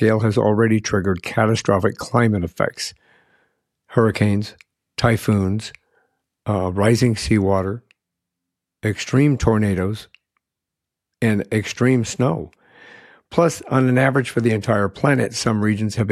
scale has already triggered catastrophic climate effects hurricanes, typhoons, uh, rising seawater, extreme tornadoes, and extreme snow. Plus, on an average for the entire planet, some regions have